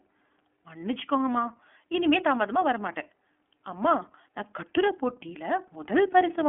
மன்னிச்சுக்கோங்கம்மா இனிமே தாமதமாக வரமாட்டேன் அம்மா நான் கட்டுரை போட்டியில் முதல் பரிசு